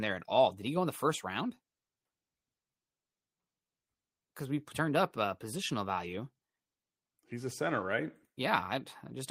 there at all. Did he go in the first round? because we turned up uh, positional value. He's a center, right? Yeah, I, I just